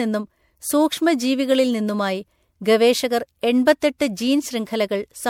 സൂക്ഷ്മജീവികളിൽനിന്നുമായി ഗവേഷകർ എണ്‍പത്തെട്ടു ജീൻശൃംഖലകൾ